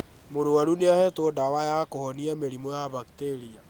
Mũrwaru nĩahetwo ndawa ya kũhonia mĩrimũ ya mbakteria